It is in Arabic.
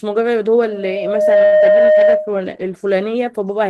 مجرد هو اللي مثلا محتاجين الحاجه الفلان- الفلانيه فبابا